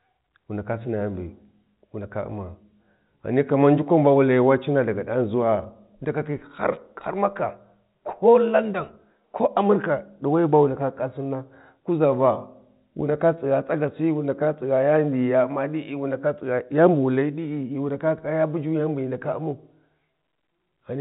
ndaka sina yani buwu ndake w’mau ghani Kaman ndukwa ba wu layi wa cina daga da har zuwa ndakakhi har makka, ko landum ko amerika diwe bawu ndake khiku sinnan kuza vawu ndaka khika sinna, kuza vawu ndake tsigha tsagasi wu ndake tsagha yani buwu layi di wu ndake khika ya buju yani hi ndake umau mu